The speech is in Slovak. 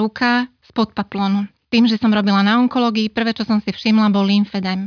ruka spod paplonu tým, že som robila na onkológii, prvé, čo som si všimla, bol lymfedem.